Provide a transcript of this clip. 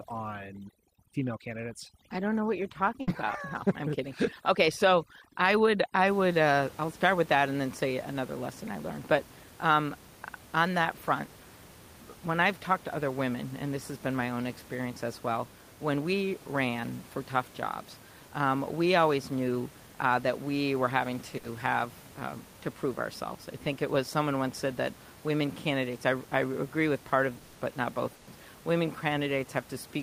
on female candidates? I don't know what you're talking about. No, I'm kidding. Okay, so I would, I would, uh, I'll start with that and then say another lesson I learned. But um, on that front, when I've talked to other women, and this has been my own experience as well, when we ran for tough jobs, um, we always knew uh, that we were having to have um, to prove ourselves. I think it was someone once said that women candidates, I, I agree with part of but not both things. Women candidates have to speak